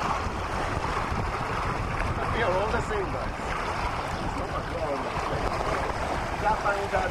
Dodgers.